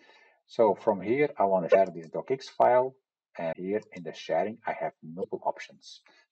So from here, I want to share this docx file and here in the sharing, I have multiple options.